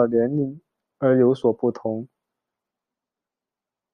年龄而有所不同。